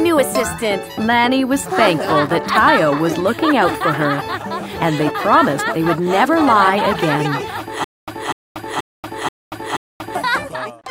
new assistant. Lanny was thankful that Tayo was looking out for her, and they promised they would never lie again.